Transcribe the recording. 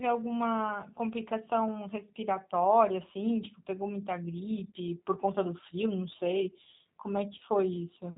alguma complicação respiratória, assim, tipo, pegou muita gripe por conta do frio, não sei. Como é que foi isso?